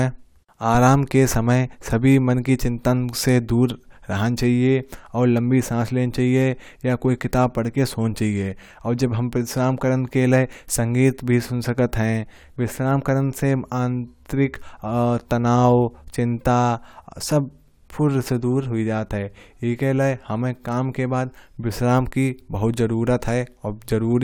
आराम के समय सभी मन की चिंता से दूर रहना चाहिए। और लंबी सांस लेनी चाहिए या कोई किताब पढ़कर सोना चाहिए। और जब हम चाहें तो संगीत भी सुन सकते हैं। विश्राम करने से आंतरिक तनाव चिंता सब फिर से दूर हो जाता है। ठीक है हमें काम के बाद विश्राम की बहुत जरूरत है और जरूरी